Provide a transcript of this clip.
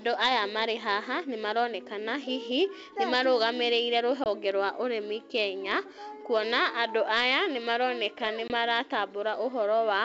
andũ aya marĩ haha nĩ maronekana hihi nĩ marũgamĩrĩire rũhonge rwa ũrĩmi Kenya, kuona andũ aya nĩ maroneka nĩ maratambura ũhoro wa